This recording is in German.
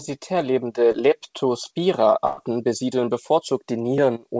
Parasitär lebende "Leptospira"-Arten besiedeln bevorzugt die Nieren